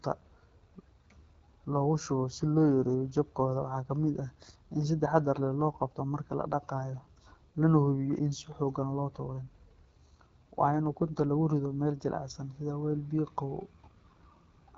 loogu shubo si loo yareeyo jabkooda waxaa ka mid ah in si taxaddar leh loo qabto marka la dhaqayo, lana hubiyo in aan si xooggan loo tuurin. Waa in ukunta lagu rido meel jilicsan sida weel biyo qabow